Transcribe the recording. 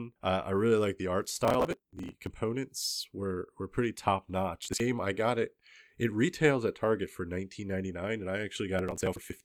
uh, I really like the art style of it. The components were were pretty top notch. This game, I got it. It retails at Target for 19.99, and I actually got it on sale for 15.